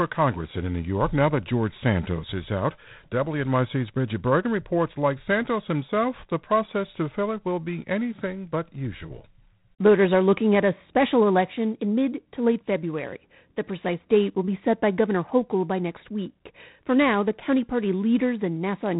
for Congress in New York now that George Santos is out. WNYC's Brigid Bergin reports like Santos himself, the process to fill it will be anything but usual. Voters are looking at a special election in mid to late February. The precise date will be set by Governor Hochul by next week. For now, the county party leaders in Nassau and